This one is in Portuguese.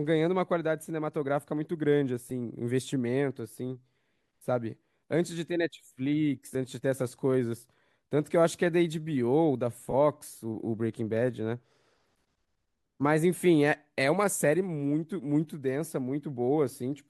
ganhando uma qualidade cinematográfica muito grande, assim, investimento, assim sabe? Antes de ter Netflix, antes de ter essas coisas. Tanto que eu acho que é da HBO, da Fox, o, o Breaking Bad, né? Mas enfim, é, é uma série muito, muito densa, muito boa, assim, tipo,